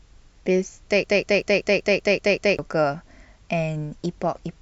Bistake Tapioca and Epok